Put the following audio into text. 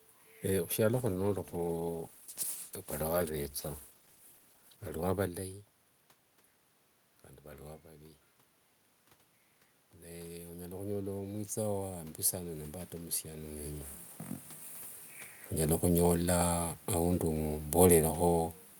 Khushialo khuno norikho opara wavetha, valio valai handi valio vavi. Ne onyala khunyola mwitha wao wambi sana nomba ata musiani wenyu, onyala khunyola aundi omuvorerakho